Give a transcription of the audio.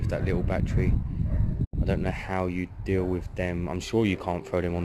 with that little battery don't know how you deal with them. I'm sure you can't throw them on